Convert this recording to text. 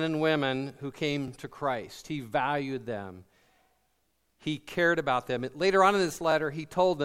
and women who came to Christ, he valued them, he cared about them. Later on in this letter, he told